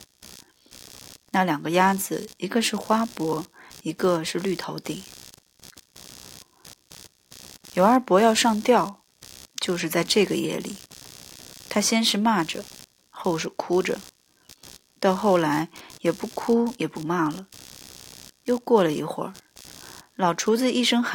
那两个鸭子，一个是花伯，一个是绿头顶。尤二伯要上吊，就是在这个夜里。他先是骂着，后是哭着，到后来也不哭也不骂了。又过了一会儿，老厨子一声